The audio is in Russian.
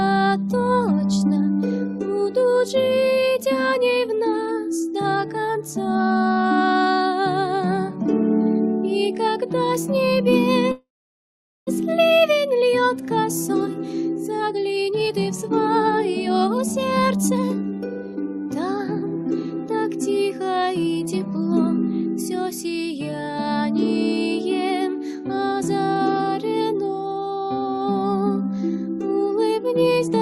я точно, буду жить о ней в нас до конца. И когда с небес ливень льет косой, загляни ты в свой и все сиянием озарено. Улыбнись